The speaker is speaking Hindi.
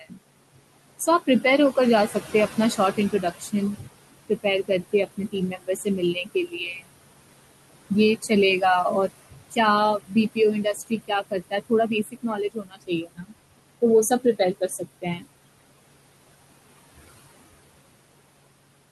है सो आप प्रिपेयर होकर जा सकते हैं अपना शॉर्ट इंट्रोडक्शन प्रिपेयर करके अपने टीम मेंबर से मिलने के लिए ये चलेगा और क्या बीपीओ इंडस्ट्री क्या करता है थोड़ा बेसिक नॉलेज होना चाहिए ना तो वो सब प्रिपेयर कर सकते हैं